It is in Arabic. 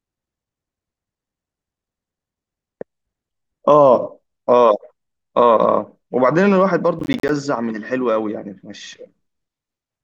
اه اه اه اه وبعدين الواحد برضو بيجزع من الحلو قوي يعني مش